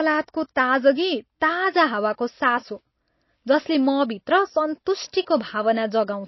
सलादको ताजगी ताजा हावाको सास हो जसले मभित्र सन्तुष्टिको भावना जगाउँछ।